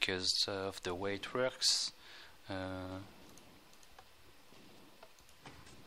because of the way it works. Uh,